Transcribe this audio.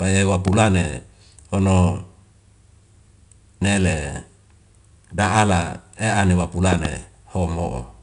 pae wapulane hono nele da ala ane wapulane homo.